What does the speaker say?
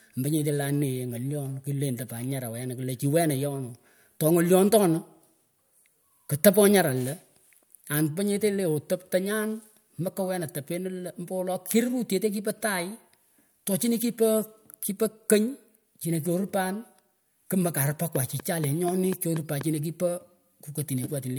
mba nyeteh leh anih ngalyon kilendah pat anyara wenah klan chih wena yeeonah tongalyon ndonih ketapoh nyarah lah amba nyeteh leh otaptanyun mekah wena tepenah lah mbo wolo kirurut cheteh kipah tagh to tochinih kipah kipah kany chinah kyoripan kimahkyaripakwah chichan lenyonih kyoripan chinah kipah kukatinekwah tinah